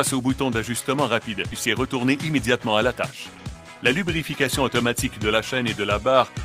au bouton d'ajustement rapide puissiez retourner immédiatement à la tâche. La lubrification automatique de la chaîne et de la barre